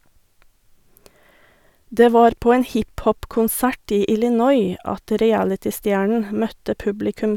Det var på en hiphop-konsert i Illinois at realitystjernen møtte publikums